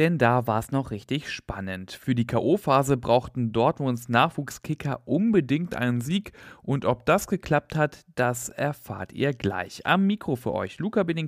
denn da war es noch richtig spannend. Für die K.O.-Phase brauchten Dortmunds Nachwuchskicker unbedingt einen Sieg und ob das geklappt hat, das erfahrt ihr gleich. Am Mikro für euch Luca